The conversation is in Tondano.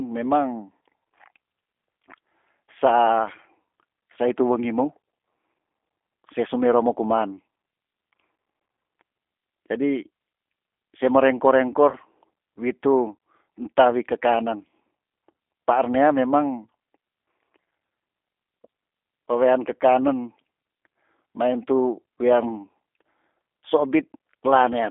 memang sa se itu weni mou se sumero mo kuman jadi se merengko rengkor witu ntawi kekanen paar nea memang wewean kekanen maintu wian sobit la nea